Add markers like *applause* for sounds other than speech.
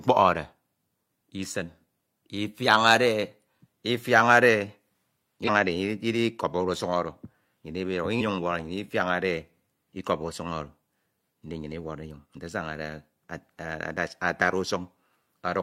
ukpohode isín ifianade e, ifianade e ifianade. e idikobode usun oro nnyin ibe iduk nnyin inyem ndiworo nyin ifianade ikobi usun oro ndim nyin. iworo inyuñ, nte asanade *unintelligible* atad usuñ oduk